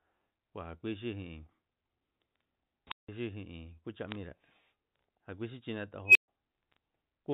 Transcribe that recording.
ku ja kui xi ijin- xi ijin kucha m'íre ja kui xi chinet'ajó